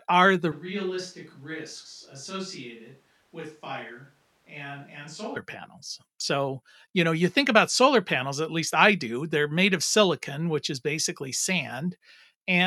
are the realistic risks associated with fire and and solar panels so you know you think about solar panels at least i do they're made of silicon which is basically sand